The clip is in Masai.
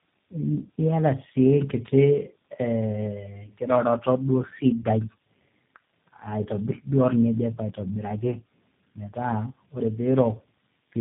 iyata sii enkiti kiroroto sidai aitobir duo olbg'ejep aitobiraki metaa ore